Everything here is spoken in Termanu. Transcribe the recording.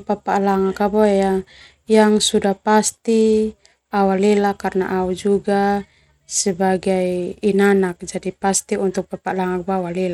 papa'a langak yang sudah pasti au alelak karna au juga sebagai inanak jadi pasti untuk.